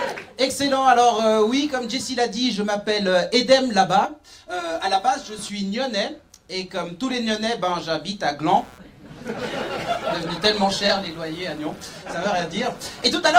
Excellent, alors euh, oui, comme Jessie l'a dit, je m'appelle euh, Edem là-bas. Euh, à la base, je suis nyonnais et comme tous les nyonnais, ben, j'habite à Gland. Devenu tellement cher les loyers à Nyon, ça veut rien dire. Et tout à